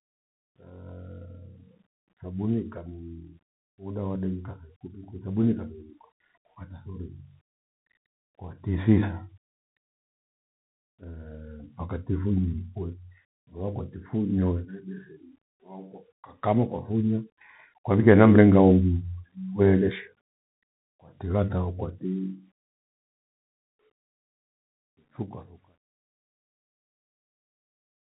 thabuni ikami muda wa dakika theikumi ku- thabuni nikadowighwa kukata thori, kwatithitha mpaka tifuni lua kwatifuni aiwe na ibetheni waukwa, kakwama, kwafunya kwavikia na mringa wengi mbweheresha, tighata taukwa ti thukwa thukwa he kio kwafunya,